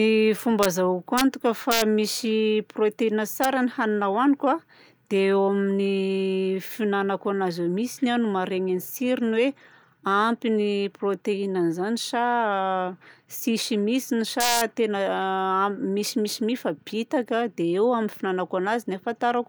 Ny fomba ahazoako antoka fa misy proteinina tsara ny hanina ohaniko a dia eo amin'ny fihignanako anazy mihitsy aho no mahare ny jirony hoe ampy ny proteinina an'izany sa tsisy mihitsy sa tena a am- misy misy mia fa bitaka. Dia eo amin'ny fihignanako anazy no ahafantarako